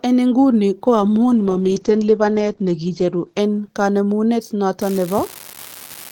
en inguni ko amuun mamiten lipanet nekicheruu en kanemunet noton nebo